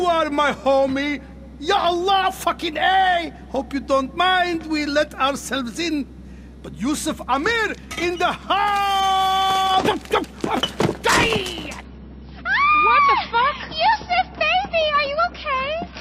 are, my homie! Ya Allah, fucking A! Hope you don't mind we let ourselves in. But Yusuf Amir in the house! What the fuck? Yusuf, baby, are you okay?